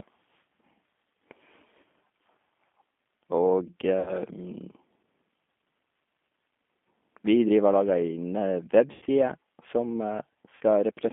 Og vi driver og lager en web-side som skal